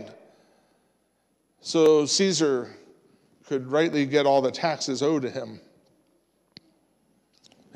So Caesar could rightly get all the taxes owed to him.